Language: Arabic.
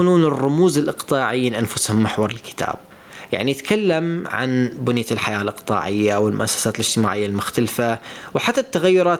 الرموز الإقطاعيين أنفسهم محور الكتاب يعني يتكلم عن بنية الحياة الإقطاعية والمؤسسات الاجتماعية المختلفة وحتى التغيرات